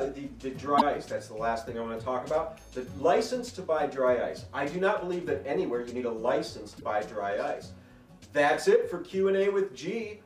the, the, the dry ice, that's the last thing I want to talk about. The license to buy dry ice. I do not believe that anywhere you need a license to buy dry ice. That's it for Q&A with G.